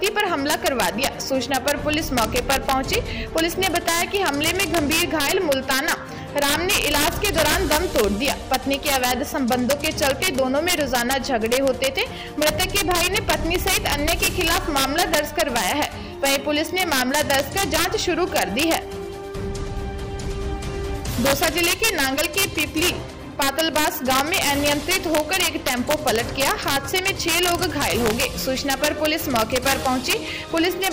पर हमला करवा दिया सूचना पर पुलिस मौके पर पहुंची पुलिस ने बताया कि हमले में गंभीर घायल मुल्ताना राम ने इलाज के दौरान दम तोड़ दिया पत्नी के अवैध संबंधों के चलते दोनों में रोजाना झगड़े होते थे मृतक के भाई ने पत्नी सहित अन्य के खिलाफ मामला दर्ज करवाया है वही पुलिस ने मामला दर्ज कर जाँच शुरू कर दी है दौसा जिले के नांगल के पिपली पातलबास गांव में अनियंत्रित होकर एक टेम्पो पलट गया हादसे में छह लोग घायल हो गए सूचना पर पुलिस मौके पर पहुंची पुलिस ने